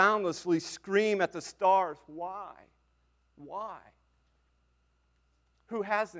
soundlessly scream at the stars, Why? Why? Who hasn't